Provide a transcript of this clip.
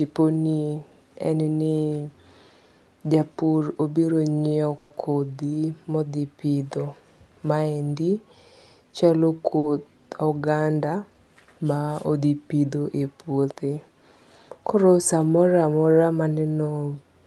tipo nie en ni japur obiro nyiew kodhi modhi pidho. Maendi chalo koth oganda ma odhi pidho e puothe. Koro samoro amora maneno